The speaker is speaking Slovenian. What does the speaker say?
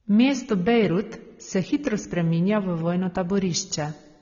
Mesto Bejrut se hitro spreminja v vojno taborišče.